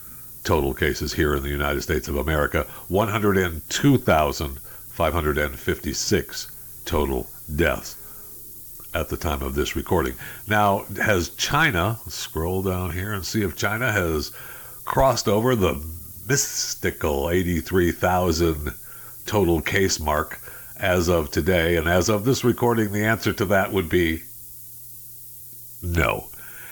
total cases here in the United States of America, 102,556 total deaths at the time of this recording. Now, has China, scroll down here and see if China has crossed over the mystical 83,000 total case mark as of today. And as of this recording, the answer to that would be no.